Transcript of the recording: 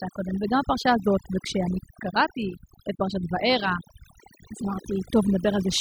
הקודמת, וגם בפרשה הזאת, וכשאני קראתי את פרשת וערה, אז אמרתי, טוב, נדבר על זה